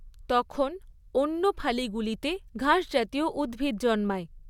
তখন অন্যফালি গুলিতে ঘাস জাতীয় উদ্ভিদ জন্মায়।